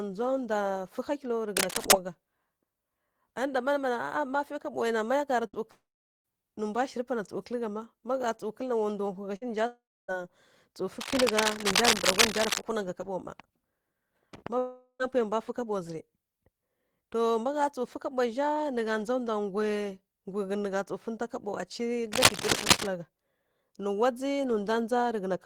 ndza ndwa hǝhakǝlaw rǝghǝn kaɓo gha, anǝ ɗa mana a a má fai kaɓo naya na, ma gha tsǝw nǝ mbwa shirǝ pana tsǝw kǝlǝ gha mma, ma gha tsǝw fǝ na wa ndwa hu gha shi nǝ nja tsǝw fǝ faila gha, nǝ nja rǝ mbǝra gha nǝ nja rǝ fǝhwi nanga kaɓo ma. Má dama pwai mbwa fǝ kaɓo zǝ rǝ. To má gha tsǝw fǝ kaɓo zhá nǝ gha ndza ndwa nggwi nggyi ghǝn fǝ kaɓɔ aci gǝdlyatiti rǝ fǝhwi kǝla gha. Nǝ wadzǝ nǝ ndwa ndza rǝghǝna